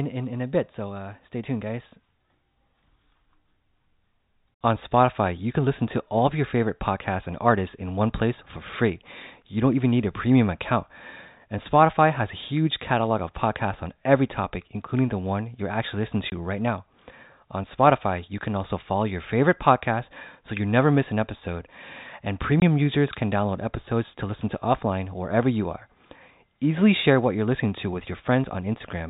in, in a bit. So uh, stay tuned, guys. On Spotify, you can listen to all of your favorite podcasts and artists in one place for free. You don't even need a premium account. And Spotify has a huge catalog of podcasts on every topic, including the one you're actually listening to right now. On Spotify, you can also follow your favorite podcast so you never miss an episode. And premium users can download episodes to listen to offline wherever you are. Easily share what you're listening to with your friends on Instagram.